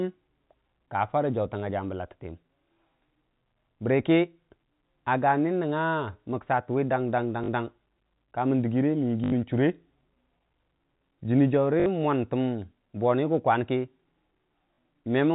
ka farə jautanggel jambə llattəyəm bərəkə a gani nwe məksatəwu dang dang kamən dəggire mən chure jini jaurə mwan tən boni gə kwan kə